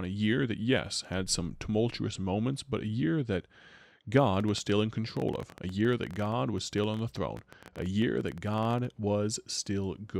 a year that, yes, had some tumultuous moments, but a year that God was still in control of, a year that God was still on the throne, a year that God was still good.